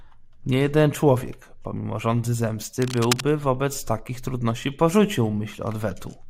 "Niejeden człowiek, pomimo żądzy zemsty, byłby wobec takich trudności porzucił myśl odwetu."